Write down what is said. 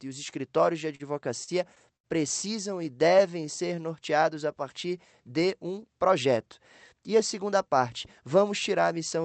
e os escritórios de advocacia precisam e devem ser norteados a partir de um projeto. E a segunda parte, vamos tirar a missão,